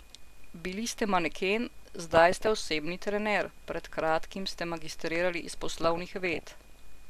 Bili ste maneken, zdaj ste osebni trener, pred kratkim ste magistrirali iz poslovnih ved.